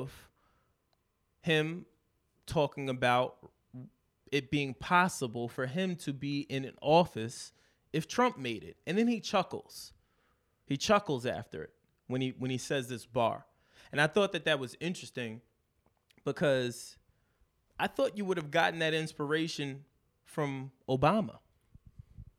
him talking about it being possible for him to be in an office if Trump made it. And then he chuckles. He chuckles after it when he when he says this bar. And I thought that that was interesting because I thought you would have gotten that inspiration from Obama